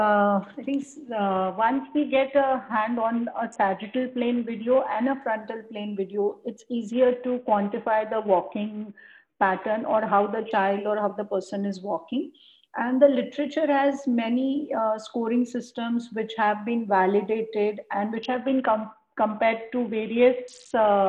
uh, I think uh, once we get a hand on a sagittal plane video and a frontal plane video, it's easier to quantify the walking pattern or how the child or how the person is walking. And the literature has many uh, scoring systems which have been validated and which have been com compared to various uh,